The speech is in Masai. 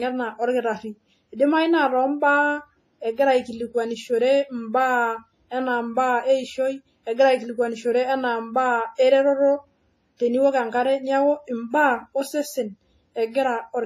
orkitari , idimayu naa tombaa egira ikilikwanishore enaa imbaa eishoi egira aikilikwanishore anaa imbaa ereteto teniok enkare , niaku imbaa osesen egira